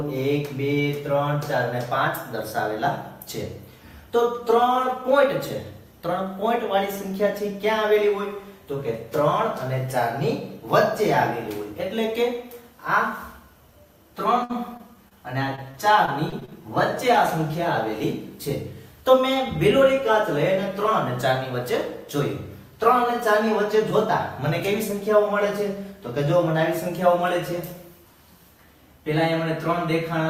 એક બે ત્રણ ચાર ને પાંચ દર્શાવેલા છે તો ત્રણ પોઈન્ટ છે ત્રણ પોઈન્ટ વાળી સંખ્યા છે ક્યાં આવેલી હોય તો કે 3 અને 4 ની વચ્ચે આવેલી હોય એટલે કે આ 3 અને આ 4 ની વચ્ચે આ સંખ્યા આવેલી છે તો મેં બિલોરી કાચ લઈને 3 અને 4 ની વચ્ચે જોયું 3 અને 4 ની વચ્ચે જોતા મને કેવી સંખ્યાઓ મળે છે તો કે જો મને આવી સંખ્યાઓ મળે છે પહેલા એ મને 3 દેખાણા